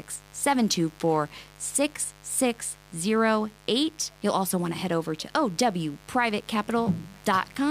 724 6608. You'll also want to head over to owprivatecapital.com.